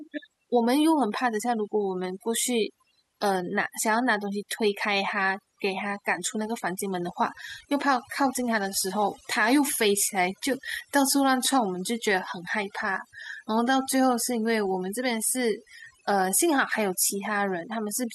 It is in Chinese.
我们又很怕，等下如果我们过去，呃，拿想要拿东西推开他，给他赶出那个房间门的话，又怕靠近他的时候，他又飞起来，就到处乱窜，我们就觉得很害怕。然后到最后是因为我们这边是，呃，幸好还有其他人，他们是比